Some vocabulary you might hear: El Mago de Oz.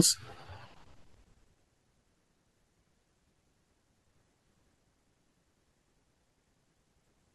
Oz.